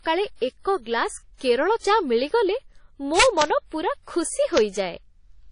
ସକାଳେ ଏକ ଗ୍ଲାସ କେରଳ ଚା' ମିଳିଗଲେ ମୋ ମନ ପୂରା ଖୁସି ହୋଇଯାଏ ।